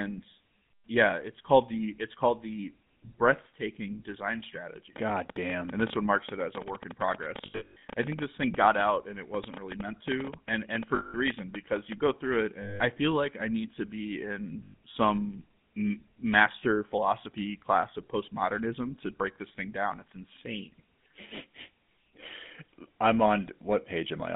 and yeah, it's called the it's called the breathtaking design strategy. God damn. And this one marks it as a work in progress. So I, I think this thing got out and it wasn't really meant to. And and for reason, because you go through it and I feel like I need to be in some m- master philosophy class of postmodernism to break this thing down. It's insane. I'm on what page am I